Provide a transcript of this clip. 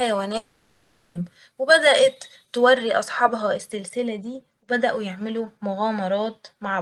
الحيوانات وبدأت توري أصحابها السلسة دي وبدأت يعملوا مغامرات مع بعض